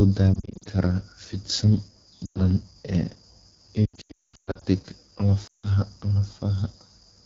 daweyn karaa fidsan daran ee idiopathic lafaha lafaha